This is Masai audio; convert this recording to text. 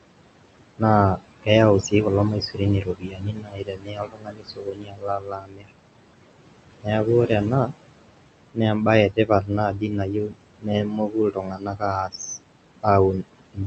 naa keyau sii kulo maisurin iropiyiani naai teniya oltung'ani esokoni alo alo amirr, neeku ore ena naa embaye etipat naaji nayieu nemoku iltung'anak aas aun ndaiki